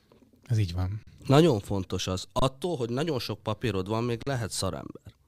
Ez így van. Nagyon fontos az. Attól, hogy nagyon sok papírod van, még lehet szarember.